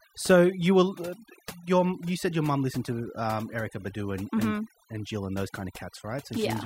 So you were uh, your you said your mum listened to um, Erykah Badu and, mm-hmm. and, and Jill and those kind of cats, right? So she's yeah.